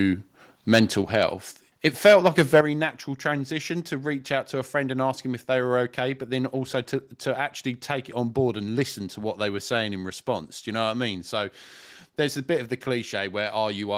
mental health. It felt like a very natural transition to reach out to a friend and ask him if they were okay, but then also to, to actually take it on board and listen to what they were saying in response. Do you know what I mean? So there's a bit of the cliche where, are you